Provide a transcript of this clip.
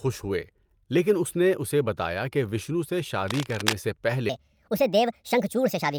خوش ہوئے لیکن اس نے اسے بتایا کہ وشنو سے شادی کرنے سے پہلے اسے دیو شنکھچوڈ سے شادی